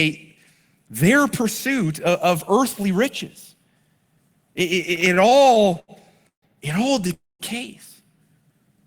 their pursuit of, of earthly riches. It, it, it, all, it all decays